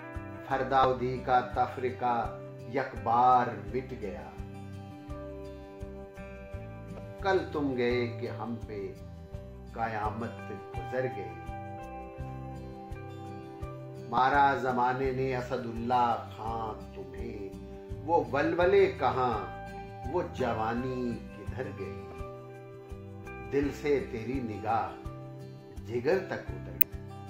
फरदाउदी का तफरिका यकबार मिट गया कल तुम गए कि हम पे कयामत गुजर गई मारा जमाने ने असदुल्ला खां तुम्हें वो वलवले कहा वो जवानी किधर गई दिल से तेरी निगाह जिगर तक उतर